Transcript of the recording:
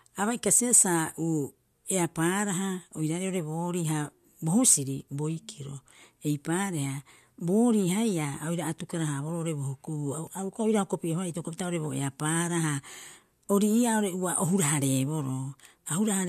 abai kasibaa sa uu eapaaraha oiraarei oo'ore boorii ha bo husiri, boikiro. Eipaareha, boorii haia a oira atukara- haaboroo oo'ore bo hukubuu, a uka oira hokopi'ebohara itokopapita bo eapaahara ha ori ii'aa oo'ore ua o hura- haareeboroo. A hura-